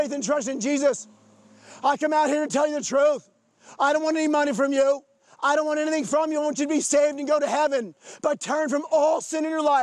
and trust in Jesus. I come out here to tell you the truth. I don't want any money from you. I don't want anything from you. I want you to be saved and go to heaven. But turn from all sin in your life.